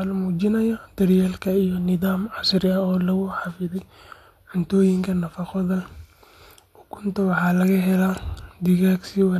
muujinaya daryeel iyo nidaam casri ah oo lagu xafido cuntooyinka nafaqo leh. Ukuntan waxaa laga helaa digaag si